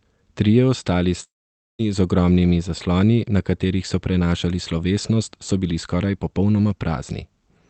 Trije ostali stadioni z ogromnimi zasloni, na katerih so prenašali slovesnost, so bili skoraj popolnoma prazni.